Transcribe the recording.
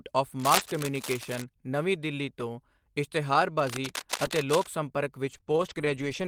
of Mass Communication, ਨਵੀਂ ਦਿੱਲੀ ਤੋਂ ਇਸ਼ਤਿਹਾਰਬਾਜ਼ੀ ਅਤੇ ਲੋਕ ਸੰਪਰਕ ਵਿੱਚ ਪੋਸਟ ਗ੍ਰੈਜੂਏਸ਼ਨ